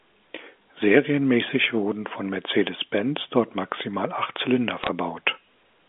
Serienmäßig wurden von Mercedes-Benz dort maximal acht Zylinder verbaut.